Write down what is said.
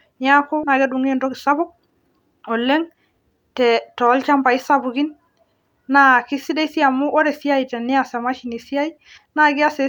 niaku naa kedung'o entokki sapuk oleng tolchambai sapukin naa kisidai sii amu ore esiai tenias emashini esiai naa kias